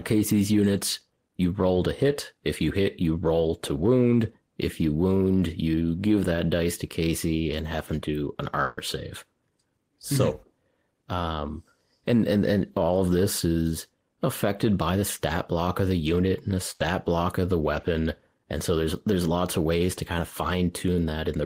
of Casey's units. You roll to hit. If you hit, you roll to wound. If you wound, you give that dice to Casey and have him do an armor save. So, mm-hmm. um, and and and all of this is affected by the stat block of the unit and the stat block of the weapon. And so there's there's lots of ways to kind of fine tune that in the